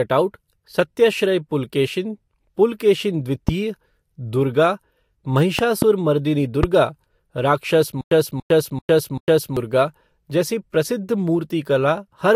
cutout, Satyashraya Pulakeshin Pulakeshin द्वितीय , दुर्गा, महिषासुरमर्दिनी दुर्गा राक्षस दुर्गा जैसी प्रसिद्ध मूर्तिकला हर